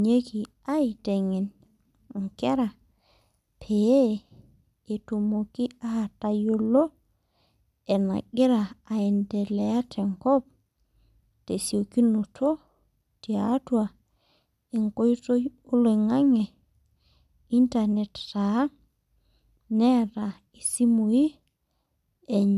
aiteng'en inkera pee etumoki atayiolo enagira aendelea tenkop tesiokinoto tiatua enkoitoi oloing'ang'e internet taa neeta isimui